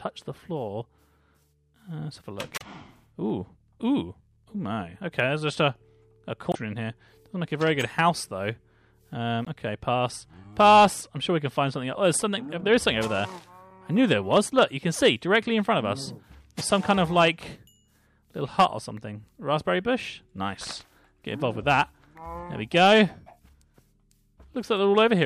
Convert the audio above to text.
touch the floor. Uh, let's have a look. Ooh. Ooh. Oh my. Okay, there's just a, a cauldron in here. Doesn't make a very good house, though. Um, okay, pass. Pass! I'm sure we can find something Oh, there's something, uh, there is something over there. I knew there was. Look, you can see, directly in front of us. There's some kind of, like, little hut or something. Raspberry bush? Nice. Get involved with that. There we go. Looks like they're all over here